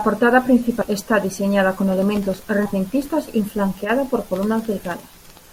portada principal está diseñada con elementos renacentistas y flanqueada por columnas delgadas.